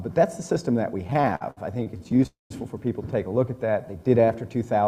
but that's the system that we have. I think it's useful for people to take a look at that. They did after 2000,